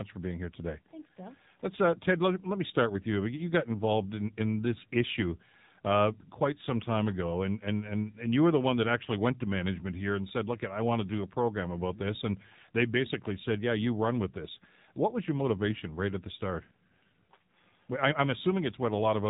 much for being here today. Thanks, Bill. Let's, uh, Ted, let, let, me start with you. You got involved in, in this issue. Uh, quite some time ago, and, and, and, and you were the one that actually went to management here and said, "Look, I want to do a program about this," and they basically said, "Yeah, you run with this." What was your motivation right at the start? I, am assuming it's what a lot of